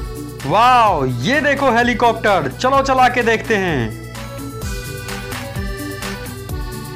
wow ये देखो helicopter चलो चला के देखते हैं